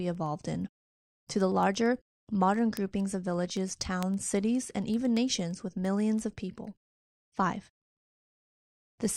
we evolved in to the larger, modern groupings of villages, towns, cities, and even nations with millions of people. 5. The